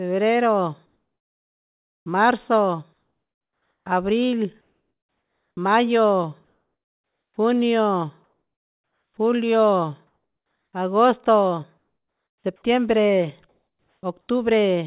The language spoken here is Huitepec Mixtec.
febrero, marzo, abril, mayo, junio, julio, agosto, septiembre, octubre,